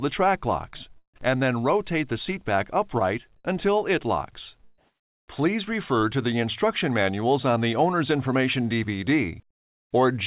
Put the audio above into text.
the track locks, and then rotate the seat back upright until it locks. Please refer to the instruction manuals on the Owner's Information DVD or